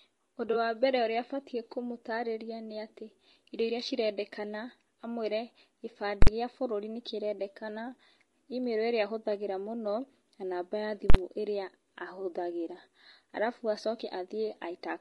Ũndũ wa mbere ũrĩa ũbatĩ kũmũtarĩria nĩatĩ, indo iria cirendekana, ũmwĩre gĩbandĩ gĩa bũrũri nĩ kĩrendekana, email ĩrĩa ahũthagĩra mũno na namba ya thimũ ĩrĩa ahũthagĩra, alafu acoke athiĩ itax